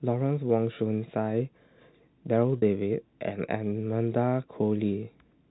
Lawrence Wong Shyun Tsai Darryl David and Amanda Koe Lee